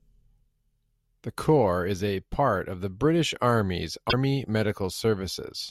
The corps is a part of the British Army's Army Medical Services.